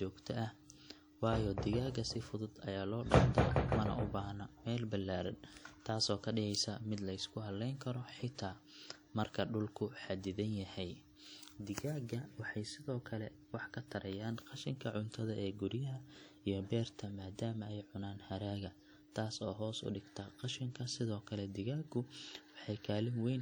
joogto ah waayo digaaga si fudud ayaa loo dhaqdaa mana u baahna meel ballaaran taasoo ka dhigaysa mid la isku halleyn karo xitaa marka dhulku xadidan yahay digaaga waxay sidoo kale wax ka tarayaan qashinka cuntada ee guryaha iyo beerta maadaama ay cunaan hadhaaga taas oo hoos u dhigta qashinka sidoo kale digaagu waxay kaalin weyn